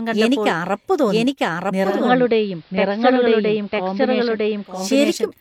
കണ്ടപ്പോൾ എനിക്ക് അറപ്പ് തോന്നി . നിറങ്ങളുടെയും ടെക്സ്ചറുകളുടെയും കോമ്പിനേഷൻ ശരിക്കും